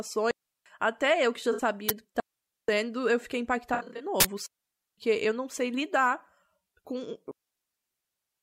informações, até eu que já sabia do que estava acontecendo, eu fiquei impactada de novo, Porque eu não sei lidar com.